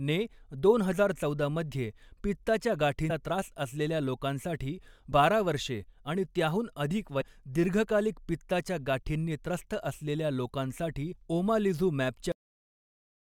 ने दोन हजार चौदा मध्ये, पित्ताच्या गाठींचा त्रास असलेल्या लोकांसाठी, बारा वर्षे आणि त्याहून अधिक दीर्घकालिक पित्ताच्या गाठींनी त्रस्त असलेल्या लोकांसाठी ओमालिझुमॅबच्या